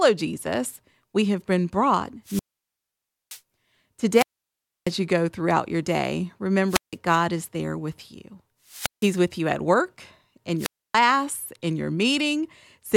Jesus, we have been brought you go throughout your day, remember that God is there with you. with you at work, in class, in your meeting,